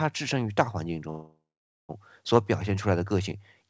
他置身于大环境中所表现出来的个性，